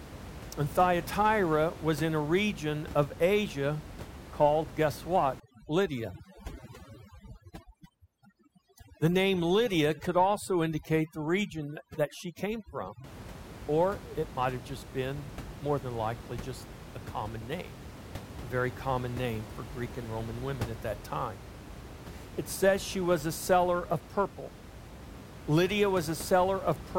And Thyatira was in a region of Asia called, guess what? Lydia. The name Lydia could also indicate the region that she came from, or it might have just been more than likely just a common name, a very common name for Greek and Roman women at that time. It says she was a seller of purple. Lydia was a seller of